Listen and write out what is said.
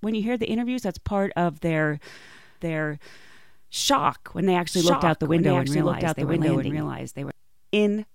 when you hear the interviews, that's part of their shock when they actually looked out the window and realized they were landing in